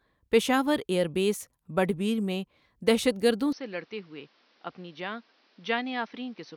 Peshawar air base Badaber میں دہشت گردوں سے لڑتے ہوئے اپنی جاں، جانِ آفریں کے